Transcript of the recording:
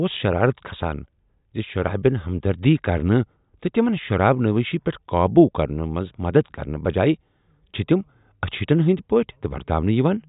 اوس شرارت کھسان ز شرابین ہمدردی کرنہٕ تہٕ تمن شراب نوشی پیٹھ قابو کرنس منز مدد کرنہٕ بجایہ چھ تم اچھیٹن ہٕنٛدۍ پٲٹھۍ ورتاونہٕ یوان۔